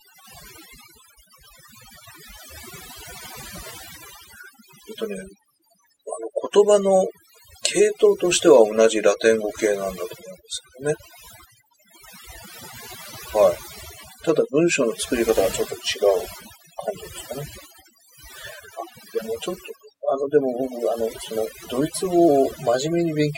えっとね、あの言葉の系統としては同じラテン語系なんだと思うんですけどね。はい。ただ文章の作り方はちょっと違う感じですかね。あ、でもちょっと、あの、でも僕、あの、その、ドイツ語を真面目に勉